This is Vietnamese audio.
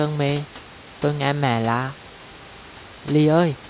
cơn mê, tôi nghe mẹ la. Ly ơi,